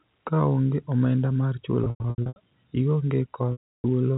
kaonge omenda mar chulo hola , ionge kod thuolo